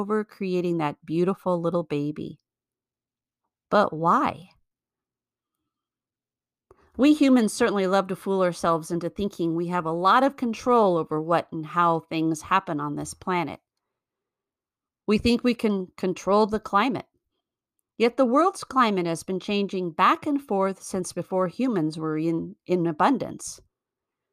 over, creating that beautiful little baby. But why? We humans certainly love to fool ourselves into thinking we have a lot of control over what and how things happen on this planet. We think we can control the climate. Yet the world's climate has been changing back and forth since before humans were in, in abundance.